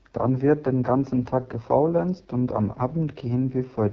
Dann wird den ganzen Tag gefaulenzt und am Abend gehen wir feudal